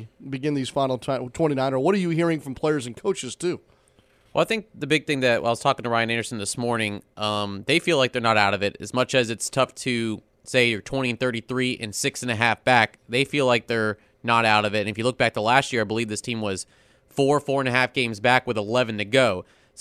begin these final time, 29? Or what are you hearing from players and coaches, too? Well, I think the big thing that well, I was talking to Ryan Anderson this morning, um, they feel like they're not out of it. As much as it's tough to say you're 20 and 33 and six and a half back, they feel like they're not out of it. And if you look back to last year, I believe this team was four, four and a half games back with 11 to go. So,